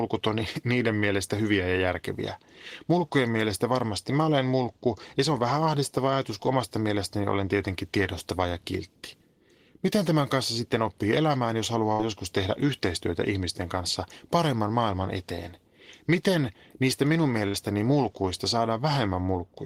mulkut on niiden mielestä hyviä ja järkeviä. Mulkkujen mielestä varmasti mä olen mulkku ja se on vähän ahdistava ajatus, kun omasta mielestäni olen tietenkin tiedostava ja kiltti. Miten tämän kanssa sitten oppii elämään, jos haluaa joskus tehdä yhteistyötä ihmisten kanssa paremman maailman eteen? Miten niistä minun mielestäni mulkuista saadaan vähemmän mulkkuja?